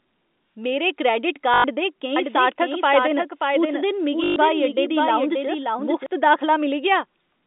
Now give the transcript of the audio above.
मेरे credit card दे केईं सार्थक फायदे न। उस दिन मिगी ब्हाई अड्डे दी लाउंज च मुख्त दाखला मिली गेआ।